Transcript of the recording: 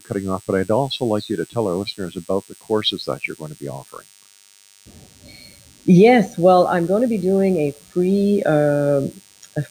cutting you off, but I'd also like you to tell our listeners about the courses that you're going to be offering. Yes, well, I'm going to be doing a free. Uh, a